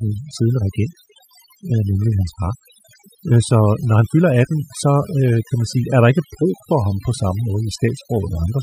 den siddende regent, øh, nemlig hans far. Øh, så når han fylder 18, så øh, kan man sige, er der ikke brug for ham på samme måde i statsrådet og andre